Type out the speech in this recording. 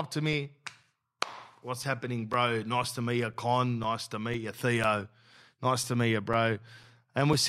up to me. What's happening, bro? Nice to meet you, Con. Nice to meet you, Theo. Nice to meet you, bro. And we're